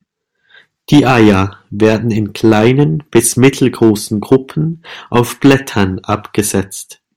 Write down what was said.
Die Eier werden in kleinen bis mittelgroßen Gruppen auf Blättern abgesetzt.